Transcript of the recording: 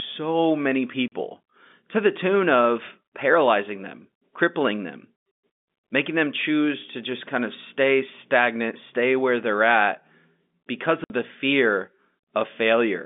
so many people to the tune of paralyzing them, crippling them, making them choose to just kind of stay stagnant, stay where they're at because the fear of failure